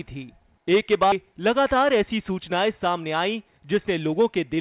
थी एक के बाद लगातार ऐसी सूचनाएं सामने आई जिसने लोगों के